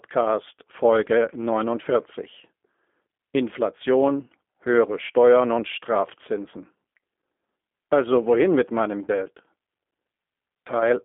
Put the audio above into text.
Folge 49 Inflation, höhere Steuern und Strafzinsen. Also wohin mit meinem Geld? Teil